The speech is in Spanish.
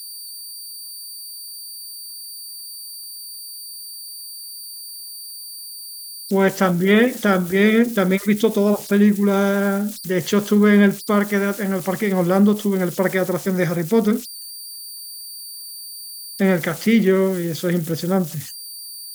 Pues también, también, también he visto todas las películas. De hecho, estuve en el parque de- en el parque en Orlando, estuve en el parque de atracción de Harry Potter, en el castillo, y eso es impresionante.